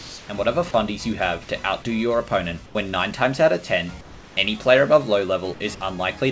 and whatever fundies you have to outdo your opponent when 9 times out of 10 any player above low level is unlikely